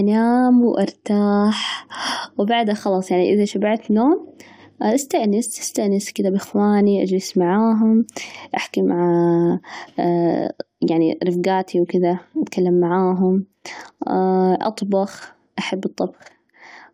أنام وأرتاح، وبعدها خلاص يعني إذا شبعت نوم، أستأنس، أستأنس كذا بإخواني، أجلس معاهم، أحكي مع يعني رفجاتي وكذا، أتكلم معاهم، أطبخ، أحب الطبخ،